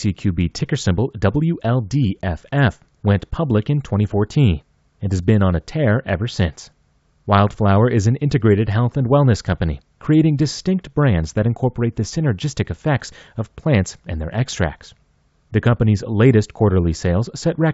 OTCQB ticker symbol WLDFF went public in 2014 and has been on a tear ever since. Wildflower is an integrated health and wellness company, creating distinct brands that incorporate the synergistic effects of plants and their extracts. The company's latest quarterly sales set